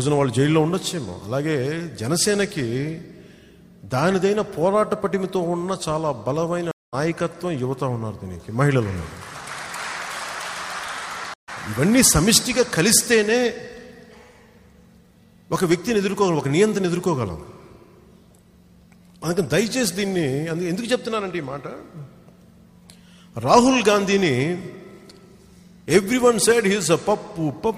రోజున వాళ్ళు జైల్లో ఉండొచ్చేమో అలాగే జనసేనకి దానిదైన పోరాట పటిమితో ఉన్న చాలా బలమైన నాయకత్వం యువత ఉన్నారు దీనికి మహిళలు ఉన్నారు ఇవన్నీ సమిష్టిగా కలిస్తేనే ఒక వ్యక్తిని ఎదుర్కోగలం ఒక నియంత్రణ ఎదుర్కోగలం అందుకని దయచేసి దీన్ని ఎందుకు చెప్తున్నానండి ఈ మాట రాహుల్ గాంధీని everyone said he's a పప్పు